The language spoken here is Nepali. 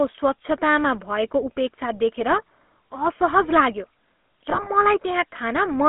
स्वच्छतामा भएको उपेक्षा देखेर असहज लाग्यो र मलाई त्यहाँ खान